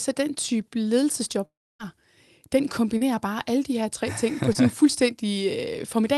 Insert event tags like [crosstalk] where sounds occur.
så den type ledelsesjob, har, den kombinerer bare alle de her tre ting på sådan en [laughs] fuldstændig øh, formidabel